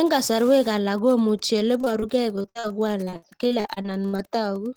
Eng' kasarwek alak komuchi ole parukei kotag'u kila anan matag'u